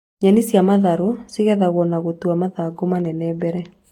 Nyeni cia matharũ cigethagwo na gũtua mathangũ manene mbere